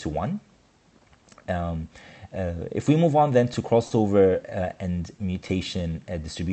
to 1. Um, uh, if we move on then to crossover uh, and mutation uh, distribution